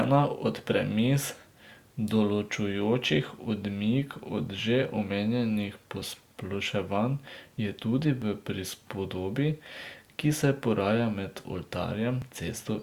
Ena od premis, določujočih odmik od že omenjenih posploševanj, je tudi v prispodobi, ki se poraja med oltarjem, cesto